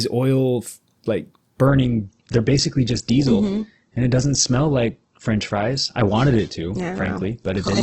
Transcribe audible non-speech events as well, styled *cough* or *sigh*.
oil like burning. They're basically just diesel, mm-hmm. and it doesn't smell like French fries. I wanted it to, yeah, frankly, but it does *laughs* not